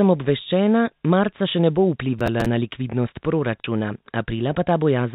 sem obveščena, marca še ne bo vplivala na likvidnost proračuna, aprila pa ta bojazen